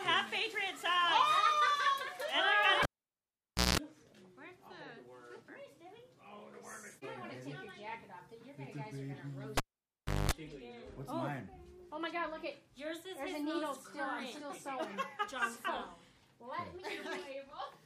have Patreon. guys are gonna roast What's oh. mine? Oh my god, look at yours is There's a needle still I'm still sewing. John's so, Let me